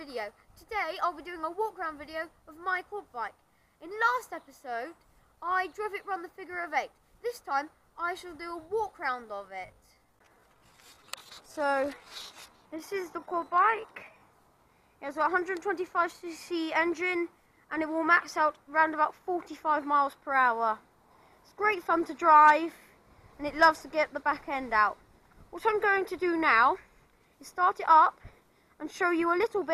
video. Today I'll be doing a walk around video of my quad bike. In last episode, I drove it around the figure of eight. This time, I shall do a walk around of it. So, this is the quad bike. It has a 125cc engine and it will max out around about 45 miles per hour. It's great fun to drive and it loves to get the back end out. What I'm going to do now is start it up and show you a little